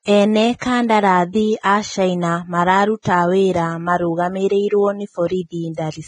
Ene kandarathi a Caina wararuta wĩra marũgamĩrĩirwo nĩ borithi